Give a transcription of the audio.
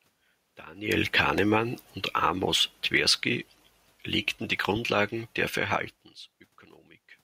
Daniel Kahneman und Amos Tversky legten die Grundlagen der Verhaltensökonomik.